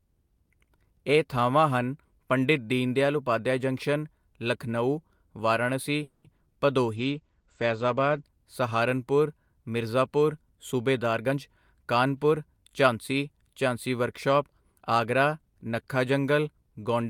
ਇਹ ਥਾਵਾਂ ਹਨ ਪੰਡਿਤ ਦੀਨਦਿਆਲ ਉਪਾਧਿਆਏ ਜੰਕਸ਼ਨ, ਲਖਨਊ, ਵਾਰਾਣਸੀ, ਭਦੋਹੀ, ਫੈਜ਼ਾਬਾਦ, ਸਹਾਰਨਪੁਰ, ਮਿਰਜ਼ਾਪੁਰ, ਸੂਬੇਦਾਰਗੰਜ, ਕਾਨਪੁਰ, ਝਾਂਸੀ, ਝਾਂਸੀ ਵਰਕਸ਼ਾਪ, ਆਗਰਾ, ਨਖ਼ਾ ਜੰਗਲ, ਗੌਂਡਾ,